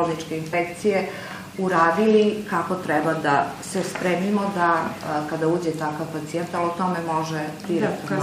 bolničke infekcije uradili kako treba da se spremimo da kada uđe takav pacijent, ali o tome može direktor da,